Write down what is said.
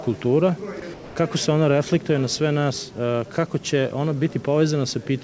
kultura, kako se ona reflektuje na sve nas, kako će ona biti povezana sa